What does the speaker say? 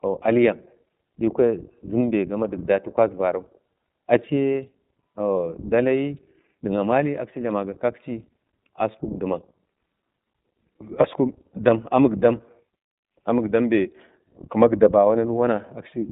alyak bikwaya askik zimbe vajlimik datu kwazvarau achiyr ala dik amali aksi jlamaga kaksi askuk dam amik dam be kima igdaba nanuwana achi